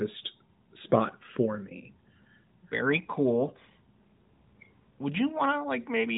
spot for me. Very cool. Would you want to like maybe